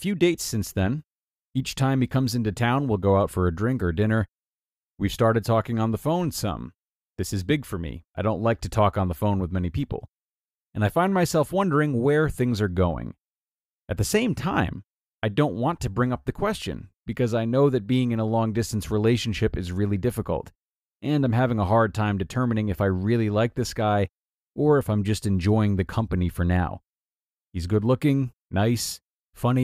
few dates since then. Each time he comes into town, we'll go out for a drink or dinner. We've started talking on the phone some, this is big for me. I don't like to talk on the phone with many people. And I find myself wondering where things are going. At the same time, I don't want to bring up the question because I know that being in a long distance relationship is really difficult. And I'm having a hard time determining if I really like this guy or if I'm just enjoying the company for now. He's good looking, nice, funny,